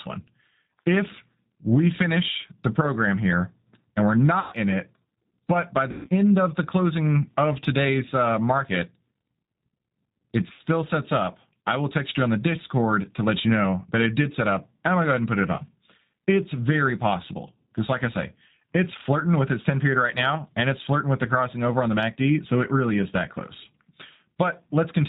one. If we finish the program here and we're not in it. But by the end of the closing of today's uh, market, it still sets up. I will text you on the Discord to let you know that it did set up, and I'm gonna go ahead and put it on. It's very possible because, like I say, it's flirting with its 10 period right now, and it's flirting with the crossing over on the MACD, so it really is that close. But let's continue